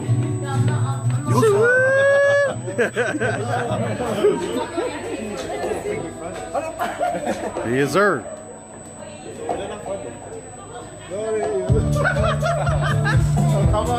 he is Vamos